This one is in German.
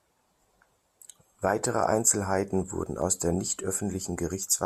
Weitere Einzelheiten wurden aus der nicht öffentlichen Gerichtsverhandlung